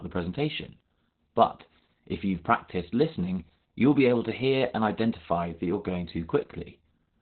the presentation. But if you've practiced listening, You'll be able to hear and identify that you're going too quickly.